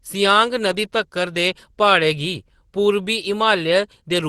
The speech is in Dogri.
सियांग नदी तक्कर दे प्हाड़ें गी पूर्बी हिमालय दे